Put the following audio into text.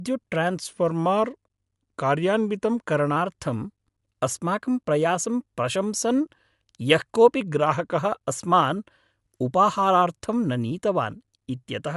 विद्युत् ट्रान्स्फ़ार्मर् कार्यान्वितं करणार्थम् अस्माकं प्रयासं प्रशंसन् यः कोऽपि ग्राहकः अस्मान् उपाहारार्थं न नीतवान् इत्यतः